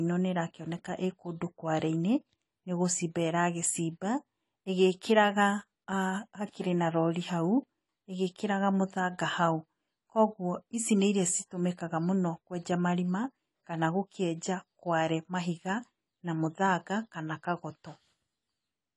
ino nĩrakĩoneka ĩkũndũ kware inĩ nĩgũcimba ĩragĩcimba ĩgĩkĩraga hakĩrĩ na rori hau ĩgĩkĩraga mũthanga hau. Koguo ici nĩ irĩa citũmĩkaga mũno kwenja marima kana gũkĩenja kware mahiga, mũthanga kana kagoto.